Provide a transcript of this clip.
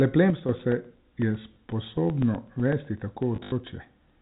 Le plemstvo se je sposobno vesti tako otročje.